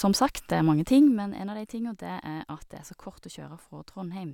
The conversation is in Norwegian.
Som sagt, det er mange ting, men en av de tinga det er at det så kort å kjøre fra Trondheim.